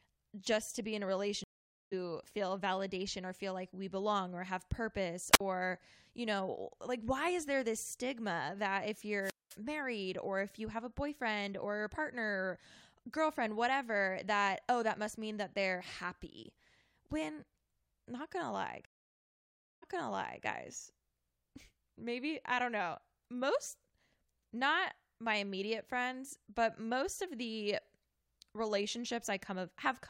just to be in a relationship to feel validation or feel like we belong or have purpose or you know like why is there this stigma that if you're married or if you have a boyfriend or a partner girlfriend whatever that oh that must mean that they're happy when not gonna lie guys maybe i don't know most not my immediate friends but most of the relationships I come of, have come